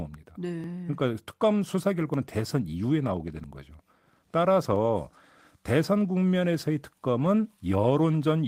나옵니다. 네. 그러니까 특검 수사 결과는 대선 이후에 나오게 되는 거죠. 따라서 대선 국면에서의 특검은 여론전